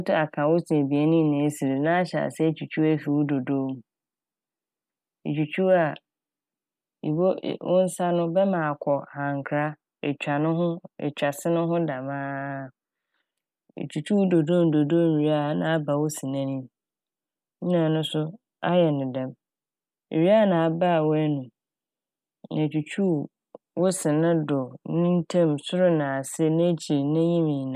aka wo se ebien ne nyinaa esi do na ahyɛ ase etwutwuw efi wo dodoo mu. Etwutwuw a ebo- wo nsa no ebɛma akɔ hankra etwa no ho, etwa se no ho damaa. Itwuwtwuuw wo dodoo dodoo mu wie a na aba wo se n'enyim na ɔno so ayɛ ne dɛm. Ewie a na abaa w'enum', etwutwuw wo se ne do, ne ntam', sor na ase, n'ekyir, n'enyim